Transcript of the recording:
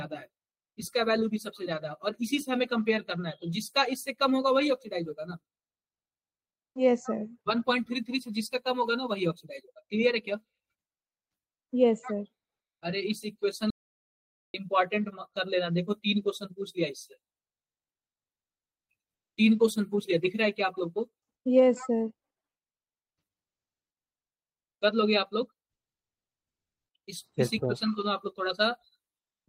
ज्यादा है इसका वैल्यू भी सबसे ज्यादा और इसी से हमें कंपेयर करना है तो जिसका इससे कम होगा वही ऑक्सीडाइज होगा ना यस सर 1.33 से जिसका कम होगा ना वही ऑक्सीडाइज होगा क्लियर है क्या यस सर अरे इस इक्वेशन इम्पोर्टेंट कर लेना देखो तीन क्वेश्चन पूछ लिया इससे तीन क्वेश्चन पूछ लिया दिख रहा है क्या आप लोग को यस सर कर लोगे आप लोग इस yes, इसी क्वेश्चन को ना आप लोग थोड़ा सा